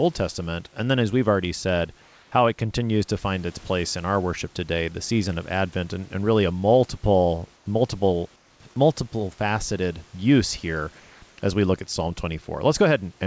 Old Testament. And then, as we've already said, how it continues to find its place in our worship today, the season of Advent, and, and really a multiple, multiple, multiple faceted use here as we look at Psalm 24. Let's go ahead and,